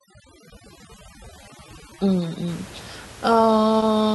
嗯嗯，呃，